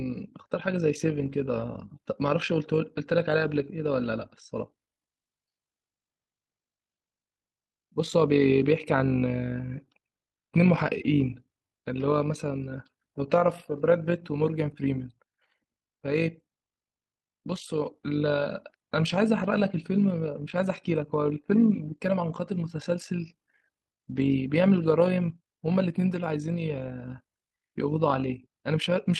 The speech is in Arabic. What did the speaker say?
اختار حاجه زي سيفن كده ما اعرفش قلت قلت لك عليها قبل كده ولا لا الصراحه بص هو بي- بيحكي عن آه، اتنين محققين اللي هو مثلا آه، لو تعرف براد بيت ومورجان فريمان فايه بص هو ال- انا مش عايز احرق لك الفيلم مش عايز احكي لك هو الفيلم بيتكلم عن قاتل متسلسل بي بيعمل جرائم هما الاتنين دول عايزين ي- يقبضوا عليه انا مش ه- مش